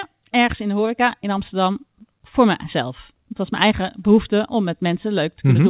ergens in de horeca in Amsterdam voor mezelf. Het was mijn eigen behoefte om met mensen leuk te kunnen mhm.